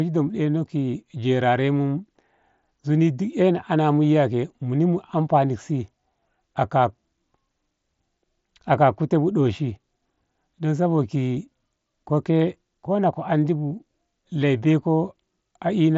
mu ɗeino ki jerare mu zunu ko na ana mu muni mu anfani ki si aka kute bu doshi don sabok ki koi ke ko na andi bu lei beiko a ina.